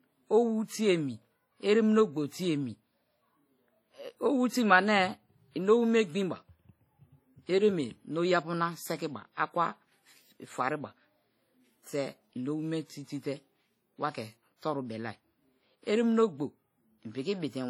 inaogbo ti emi. Owu ti me̱ ane̱ owu me̱ gbinba ereme na oyiapu owume ti te wa ke torubeleari eremina ogbo iunpiki bi̱te̱